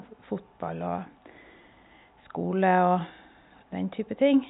f Fotball og skole og den type ting.